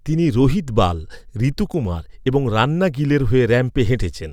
তিনি রোহিত বাল, ঋতু কুমার এবং রান্না গিলের হয়ে র‍্যাম্পে হেঁটেছেন।